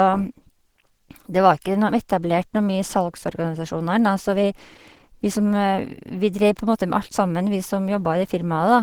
var Det var ikke nåm etablert noe mye salgsorganisasjoner enda, så vi vi som vi dreiv på en måte med alt sammen, vi som jobba i det firmaet, da.